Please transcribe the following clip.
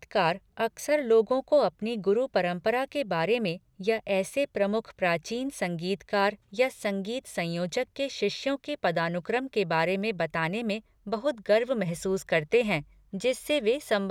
अक्सर लोगों को अपनी गुरु परम्परा के बारे में या ऐसे प्रमुख प्राचीन संगीतकार या संगीत संयोजक के शिष्यों के पदानुक्रम के बारे में बताने में बहुत गर्व महसूस करते हैं, जिससे वे